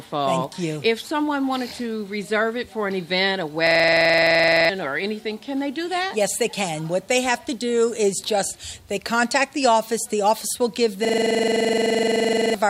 beautiful. Thank you. If someone wanted to reserve it for an event, a or anything, can they do that? Yes, they can. What they have to do is just they contact the office. The office will give of our